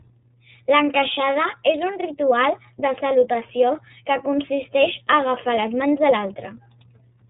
L'encaixada és un ritual de salutació que consisteix a agafar les mans de l'altre.